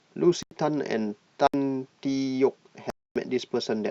Lucy Tan and Tan Tee Yoke met this person that